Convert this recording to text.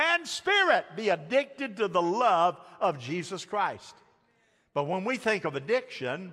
and spirit. Be addicted to the love of Jesus Christ. But when we think of addiction,